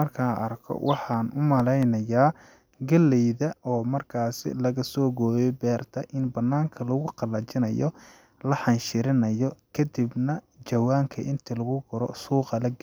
markaan arko waxaan u maleynayaa galleyda oo markaasi lagasoo gooyay beerta in banaanka lagu qallajinayo ,la xanshirinayo, kadibna jawaanka inti lagu guro suuqa la